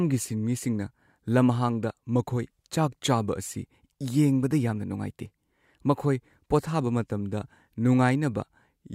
ꯁꯤꯟꯃꯤꯁꯤꯡꯅ ꯂꯝꯍꯥꯡꯗ ꯃꯈꯣꯏ ꯆꯥꯛ ꯆꯥꯕ ꯑꯁꯤ ꯌꯦꯡꯕꯗ ꯌꯥꯝꯅ ꯅꯨꯡꯉꯥꯏꯇꯦ ꯫ ꯃꯈꯣꯏ ꯄꯣꯊꯥꯕ ꯃꯇꯝꯗ ꯅꯨꯡꯉꯥꯏꯅꯕ